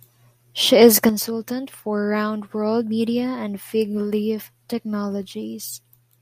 She is consultant for Round World Media and Fig Leaf Technologies.